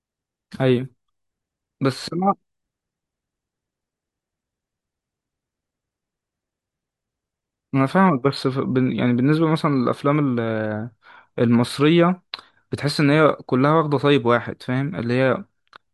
ايوه بس انا انا فاهمك بس ف... بن- يعني بالنسبه مثلا للافلام ال- المصريه بتحس ان هي كلها واخده طيب واحد فاهم اللي هي